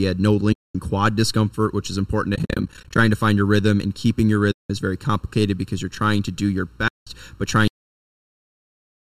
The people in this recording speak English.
had no lingering quad discomfort, which is important to him. Trying to find your rhythm and keeping your rhythm is very complicated because you're trying to do your best, but trying